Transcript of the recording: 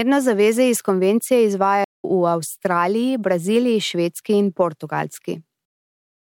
zaveze iz konvencije izvajajo v Avstraliji, Braziliji, Švedski in Portugalski.